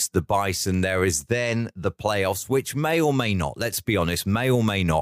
the Bison. There is then the playoffs, which may or may not, let's be honest, may or may not,